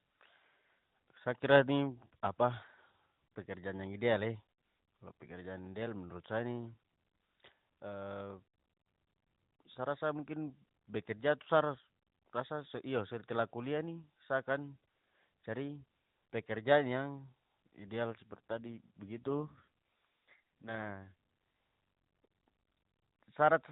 Sa kira nih apa pekerjaan yang ideal e, kalo pekerjaan ideal menurut sa nih, sa rasa mungkin bekerja tu, sa rasa iyo setelah kuliah nih sa akan cari pekerjaan yang ideal seperti tadi begitu, nah sa